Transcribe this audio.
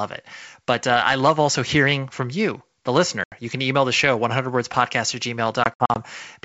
love it. But uh, I love also hearing from you the listener. You can email the show 100 words podcast at gmail.com